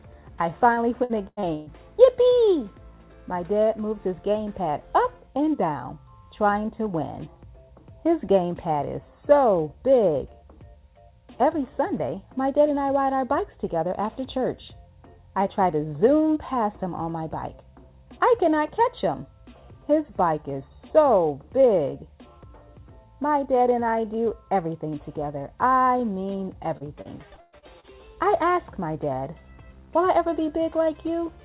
I finally win a game. Yippee! My dad moves his gamepad up and down, trying to win. His gamepad is so big. Every Sunday, my dad and I ride our bikes together after church. I try to zoom past him on my bike. I cannot catch him. His bike is so big. My dad and I do everything together. I mean everything. I ask my dad, Will I ever be big like you?